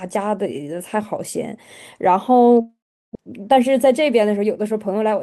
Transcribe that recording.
家里的菜好咸。然后，但是在这边的时候，有的时候朋友来我